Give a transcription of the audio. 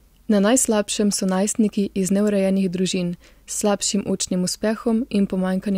Na najslabšem so najstniki iz neurejenih družin s slabšim učnim uspehom in pomanjkanjem